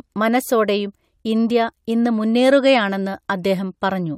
മനസ്സോടെയും India ഇന്ന് മുന്നേറുകയാണെന്ന് അദ്ദേഹം പറഞ്ഞു.